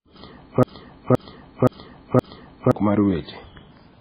Mano mar weche.